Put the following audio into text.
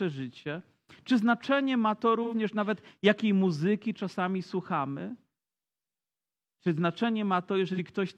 życie. Czy znaczenie ma to również nawet, jakiej muzyki czasami słuchamy? Czy znaczenie ma to, jeżeli ktoś